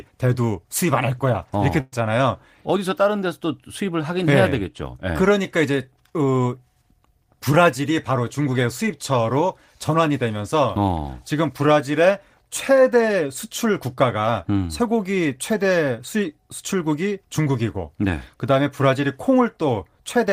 대두 수입 안 할 거야 어. 이렇게 됐잖아요. 어디서 다른 데서 도 수입을 하긴 네. 해야 되겠죠. 네. 그러니까 이제 어 브라질이 바로 중국의 수입처로 전환이 되면서 어. 지금 브라질의 최대 수출 국가가 음. 쇠고기 최대 수입 수출국이 중국이고 네. 그다음에 브라질이 콩을 또 최대